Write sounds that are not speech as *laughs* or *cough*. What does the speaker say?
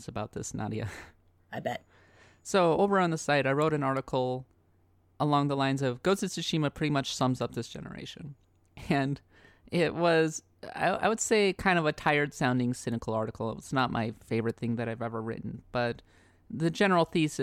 about this, Nadia. *laughs* I bet. So over on the site, I wrote an article along the lines of Ghost of Tsushima pretty much sums up this generation. And it was I, I would say kind of a tired sounding cynical article. It's not my favorite thing that I've ever written, but the general thesis